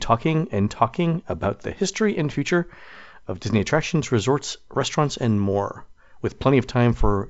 talking and talking about the history and future of Disney attractions, resorts, restaurants, and more, with plenty of time for